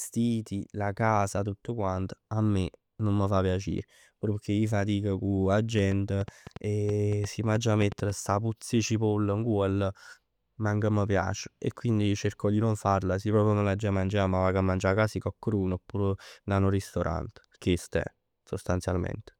vestiti, la casa, tutt quant. A me nun m' fa piacer. Pur pecchè ij fatic cu 'a gent e si m'aggia mettere sta puzz 'e cipoll nguoll, manc m' piace. E quindi cerco di non farla, manc m' l'aggia mangià, m' 'a magn 'a cas 'e cocched'un, oppure dint 'a nu ristorant. Chest è sostanzialment.